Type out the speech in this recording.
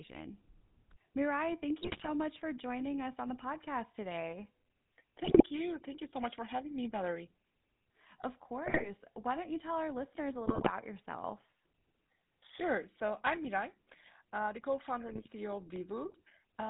Miray, thank you so much for joining us on the podcast today. Thank you. Thank you so much for having me, Valerie. Of course. Why don't you tell our listeners a little about yourself? Sure. So I'm Miray, uh, the co-founder and CEO of Vivoo. Uh,